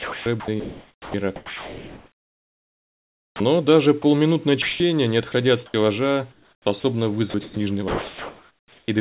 волшебный мир общения. Но даже полминутное чтение, не отходя от стеллажа, способно вызвать книжный восторг. И